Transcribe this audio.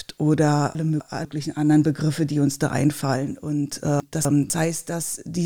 oder alle möglichen anderen Begriffe, die uns da einfallen. Und ähm, das heißt, dass